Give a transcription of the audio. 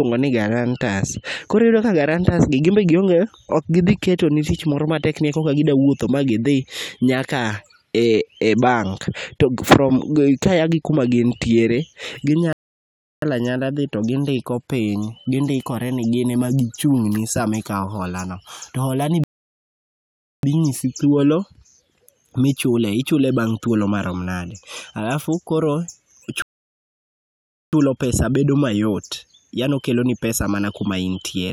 ni guarantors koro iyudo ka guarantors gi gibende ok gidhi ketni tich moro matek ni korka gidawuotho manyaka gidhi nyaka e bank to kaya gi kuma gintiere, ginyala anyala dhi to gindiko piny gindikore ni gin ema gichung'ni sama ikawo holano. To hola no be ing'isi thuolo kumichule ichule bang' thuolo marom nade, alafu koro chulo pesa bedo mayot yaani okeloni pesa mana kuma intiere,